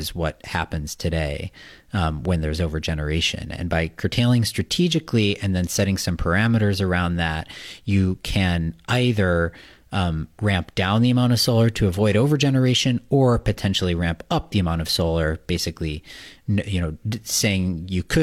is what happens today um, when there's overgeneration. And by curtailing strategically and then setting some parameters around that, you can either um, ramp down the amount of solar to avoid overgeneration or potentially ramp up the amount of solar, basically, you know, saying you could